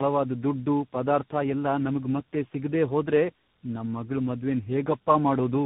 ಕಳವಾದ್ ದುಡ್ಡು, ಪದಾರ್ಥ ಎಲ್ಲ ನಮ್ಗ್ ಮತ್ತೆ ಸಿಗ್ದೇ ಹೋದ್ರೆ ನಮ್ಮಗ್ಳ್ ಮದ್ವೆನ್ ಹೇಗಪ್ಪಾ ಮಾಡೋದು?!